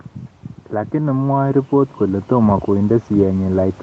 Lakini mwoe ribot kole tomo konde siyenyi